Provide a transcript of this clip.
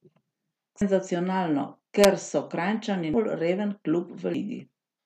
Senzacionalno, ker so Kranjčani najbolj reven klub v ligi.